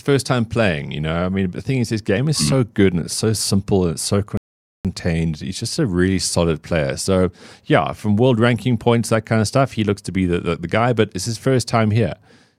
first time playing, you know. I mean, the thing is, his game is mm. so good and it's so simple and it's so contained. He's just a really solid player. So yeah, from world ranking points, that kind of stuff, he looks to be the, the, the guy. But it's his first time here,